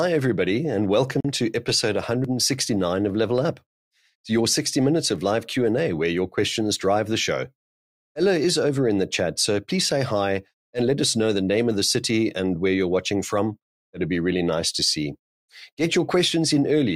hi everybody, and welcome to episode 169 of Level Up, your 60 minutes of live Q&A where your questions drive the show. Ella is over in the chat, so please say hi and let us know the name of the city and where you're watching from. That'd be really nice to see. Get your questions in early